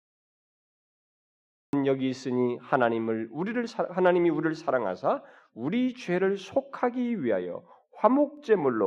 여기 있으니 하나님을 우리를 하나님이 우리를 사랑하사 우리 죄를 속하기 위하여 화목제물로